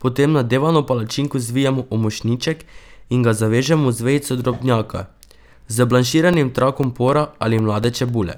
potem nadevano palačinko zvijemo v mošnjiček in ga zavežemo z vejico drobnjaka, z blanširanim trakom pora ali mlade čebule.